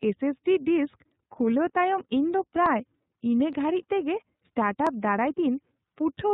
S S D disk ᱠᱷᱩᱞᱟᱣ time ᱤᱧ ᱫᱚ ᱯᱨᱟᱭ ᱤᱱᱟᱹ ᱜᱷᱟᱹᱲᱤ ᱛᱮᱜᱮ ᱥᱴᱟᱨᱴ ᱟᱯ ᱫᱟᱨᱟᱭ ᱛᱤᱧ ᱯᱩᱴᱟᱹᱣ